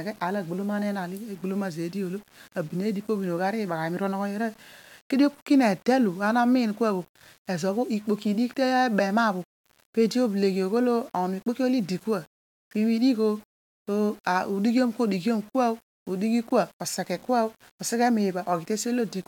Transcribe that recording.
onu ikpo olo idi kuai pa ibha idigh oh. mdighom kua. oseghe. oseghe mibha oghi teesi olo odi